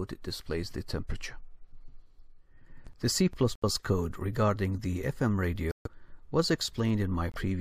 displays the temperature. The C++ code regarding the FM radio was explained in my previous